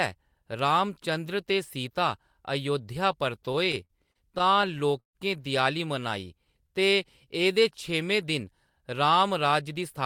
रामचन्द्र ते सीता अयोध्या परतोए तां लोकें देआली मनाई ते एह्‌‌‌दे छेमें दिन रामराज दी